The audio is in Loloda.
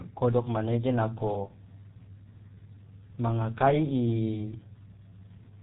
kodong manege nako manga kai i